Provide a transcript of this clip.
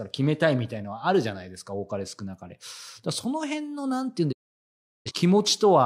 ら決めたいみたいのはあるじゃないですか、多かれ少なかれ。だその辺のなんて言うんで気持ちと